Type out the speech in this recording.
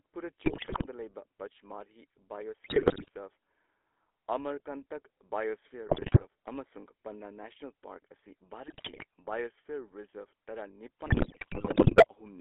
ꯁꯠꯄꯨꯔꯥ ꯆꯤꯡꯁꯥꯡꯗ ꯂꯩꯕ ꯄꯆꯃꯔꯍꯤ ꯕꯥꯏꯌꯣꯁ꯭ꯐꯤꯌꯔ ꯔꯤꯖꯔ꯭ꯕ, ꯑꯃꯔꯀꯥꯟꯇꯛ ꯕꯥꯏꯌꯣꯁ꯭ꯐꯤꯌꯔ ꯔꯤꯖꯔ꯭ꯕ, ꯑꯃꯁꯨꯡ ꯄꯟꯅꯥ ꯅꯦꯁꯅꯦꯜ ꯄꯥꯔ꯭ꯛ ꯑꯁꯤ ꯚꯥꯔꯠꯀꯤ ꯕꯥꯏꯌꯣꯁ꯭ꯐꯤꯌꯔ ꯔꯤꯖꯔ꯭ꯕ ꯇꯔꯥꯅꯤꯄꯥꯟꯒꯤ ꯃꯅꯨꯡꯗ ꯑꯍꯨꯝꯅꯤ꯫